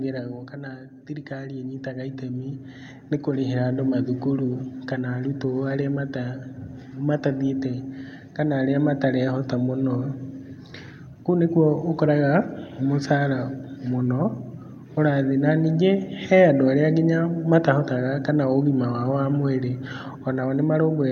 manengeragwo kana thirikari ĩnyitaga itemi nĩkũrĩhĩra andũ mathukuru kana arutwo arĩa mata arĩa matathiĩte kana arĩa matarehota mũno, kũu nĩkuo ũkoraga mũcara mũno ũrathiĩ. Na ningĩ he andũ arĩa nginya matahotaga kana ũgima wao wa mwĩrĩ onao nĩ marũmbũyagio